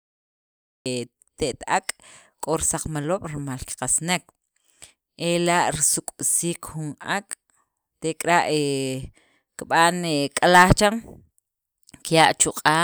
te't ak', k'o risaqmaloob' mal kiqasnek, ela' risuk'b'isiik jun ak', tek'ara' he kib'an he k'alaj chiran kiya' chu' q'a'